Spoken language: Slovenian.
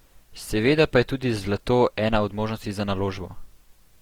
Seveda pa je tudi zlato ena od možnosti za naložbo.